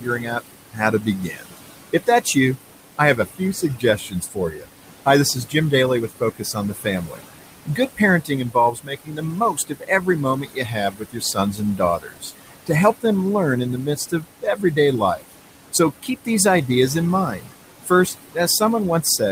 figuring out how to begin. If that's you, I have a few suggestions for you. Hi, this is Jim Daly with Focus on the Family. Good parenting involves making the most of every moment you have with your sons and daughters to help them learn in the midst of everyday life. So keep these ideas in mind. First, as someone once said,